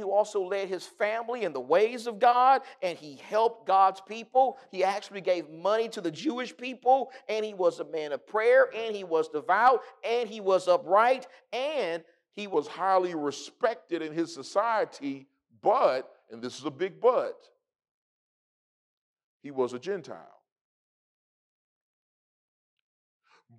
who also led his family in the ways of God, and he helped God's people. He actually gave money to the Jewish people, and he was a man of prayer, and he was devout, and he was upright, and he was highly respected in his society. But, and this is a big but, he was a Gentile.